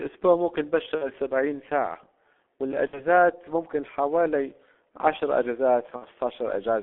في الأسبوع يمكن بشتغل سبعين ساعة، والاجازات يمكن عشر اجازات خمستاشر